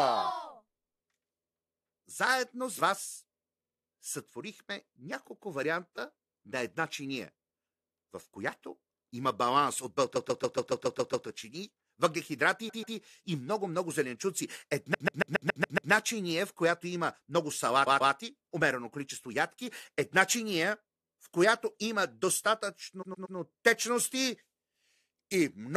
Заедно с вас сътворихме няколко варианта на една чиния, в която има баланс от бълтачини, въглехидрати и много-много зеленчуци. Една чиния, в която има много салати, умерено количество ядки, една чиния, в която има достатъчно течности и много